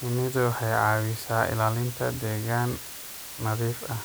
Shinnidu waxay caawisaa ilaalinta deegaan nadiif ah.